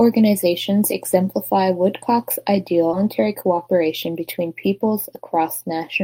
organizations exemplify Woodcock's ideal voluntary cooperation between peoples across national